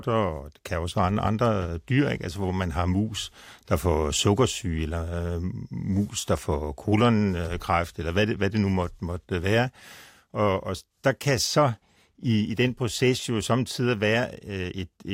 og det kan også andre, andre dyr, ikke? Altså, hvor man har mus, der får sukkersyge, eller øh, mus, der får kolonkræft, eller hvad det, hvad det nu måtte, måtte være. Og, og der kan så i, i den proces jo samtidig være øh, et,